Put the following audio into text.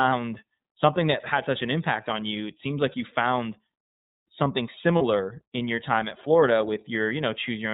found something that had such an impact on you it seems like you found something similar in your time at florida with your you know choose your own